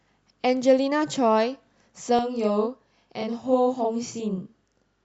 Angelina Choy Tsung Yeh and Ho Hong Sing